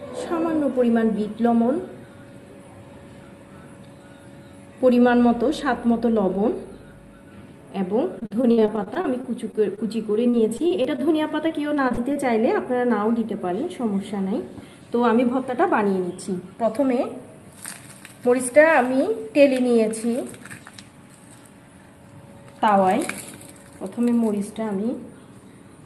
সামান্য পরিমাণ বিট লবণ পরিমাণ মতো স্বাদ মতো লবণ এবং ধনিয়া পাতা আমি কুচু কুচি করে নিয়েছি এটা ধনিয়া পাতা কেউ না দিতে চাইলে আপনারা নাও দিতে পারেন সমস্যা নেই তো আমি ভর্তাটা বানিয়ে নিচ্ছি প্রথমে মরিচটা আমি টেলে নিয়েছি তাওয়ায় প্রথমে মরিচটা আমি